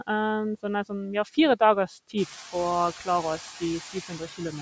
Sånn er sånn, vi har fire dagers tid for å klare oss de syv hundre kilometer.